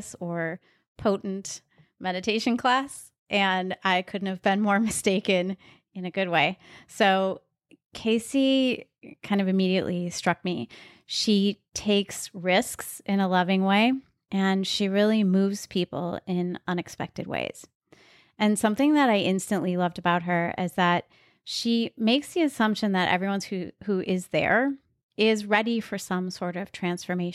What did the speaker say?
or potent meditation class. And I couldn't have been more mistaken in a good way. So Kacey kind of immediately struck me. She takes risks in a loving way and she really moves people in unexpected ways. And something that I instantly loved about her is that she makes the assumption that everyone who, who is there is ready for some sort of transformation.